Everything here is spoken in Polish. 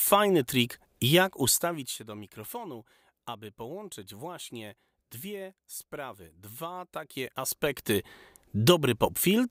fajny trik, jak ustawić się do mikrofonu, aby połączyć właśnie dwie sprawy, dwa takie aspekty. Dobry pop filtr